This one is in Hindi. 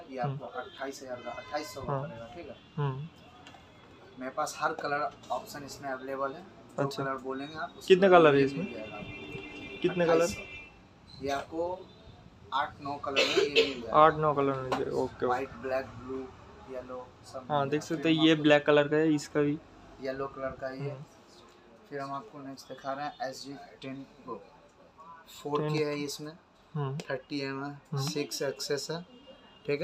ये हम्म। आपको अट्ठाईस हजार का अट्ठाईस सौ का हाँ। पड़ेगा ठीक है हम्म। मेरे पास हर कलर ऑप्शन इसमें अवेलेबल है अच्छा कलर बोलेंगे आप कितने कलर है इसमें कितने कलर ये आपको आठ नौ कलर में आठ नौ कलर में okay white black blue yellow सब हाँ देख सकते हैं ये ब्लैक कलर का है इसका भी येलो कलर का ये हम्म। फिर हम आपको नेक्स्ट दिखा रहे हैं S G ten pro four K है इसमें थर्टी एम हम्म। है सिक्स हम्म। एक्सेस है ठीक